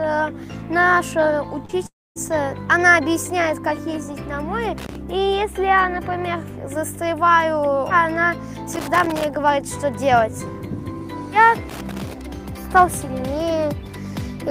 э, наша учительница, она объясняет, как ездить на море. И если я, например, застреваю, она всегда мне говорит, что делать. Я стал сильнее.